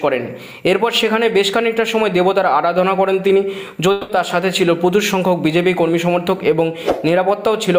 করেন এরপর সেখানে বেশ খানিকটা সময় দেবতার আরাধনা করেন তিনি যদিও তার সাথে ছিল প্রচুর সংখ্যক বিজেপি কর্মী সমর্থক এবং নিরাপত্তাও ছিল